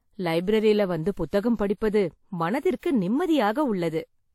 லைப்ரரில வந்து புத்தகம் படிப்பது மனதிற்கு நிம்மதியாக உள்ளது.